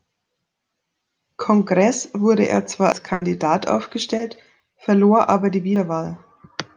Kongress wurde er zwar als Kandidat aufgestellt, verlor aber die Wiederwahl.